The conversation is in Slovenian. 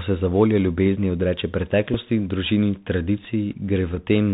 se zavoljo ljubezni odreče preteklosti, družini, tradiciji, gre v tem